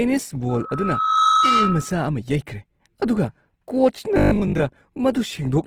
tennis ball ꯑꯗꯨꯅ ꯇꯤꯜ ꯃꯆꯥ ꯑꯃ ꯌꯩꯈ꯭ꯔꯦ ꯑꯗꯨꯒ ꯀꯣꯆꯅ ꯑꯩꯉꯣꯟꯗ ꯃꯗꯨ ꯁꯦꯡꯗꯣꯛꯅꯕ